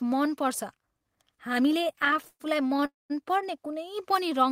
मन पर्छ। हामीले आफूलाई मनपर्ने कुनै पनि